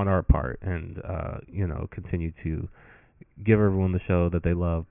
our part and uh, you know continue to give everyone the show that they love,